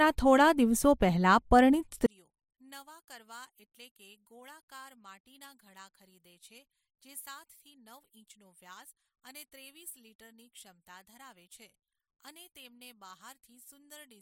થોડા દિવસો પહેલાં, પરિણીત સ્ત્રીઓ નવા કરવા એટલે કે ગોળાકાર માટીના ઘડા ખરીદે છે જે સાતથી નવ ઇંચનો વ્યાસ અને ત્રેવીસ લિટરની ક્ષમતા ધરાવે છે અને તેમને બહારથી સુંદર